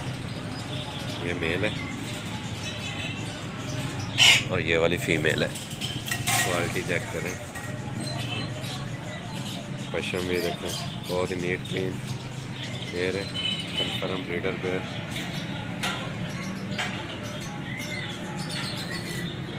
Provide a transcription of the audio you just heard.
ये मेल है और ये वाली फ़ीमेल है क्वालिटी चेक करें पशम भी रखें बहुत ही नीट क्लीन पेयर है कन्फर्म ब्रीडर पेयर